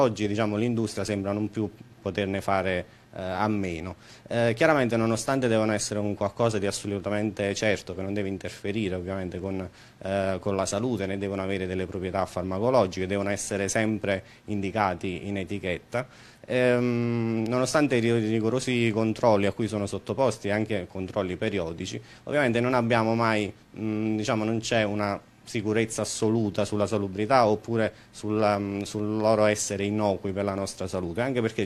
oggi diciamo, l'industria sembra non più poterne fare eh, a meno. Eh, chiaramente nonostante devono essere un qualcosa di assolutamente certo che non deve interferire ovviamente con, eh, con, la salute né devono avere delle proprietà farmacologiche, devono essere sempre indicati in etichetta. Ehm, nonostante i rigorosi controlli a cui sono sottoposti, anche controlli periodici, ovviamente non abbiamo mai, mh, mm, diciamo non c'è una sicurezza assoluta sulla salubrità oppure sulla, mm, sul loro essere innocui per la nostra salute, anche perché